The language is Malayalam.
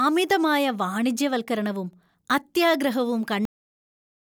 അമിതമായ വാണിജ്യവൽക്കരണവും, അത്യാഗ്രഹവും കണ്ടാല്‍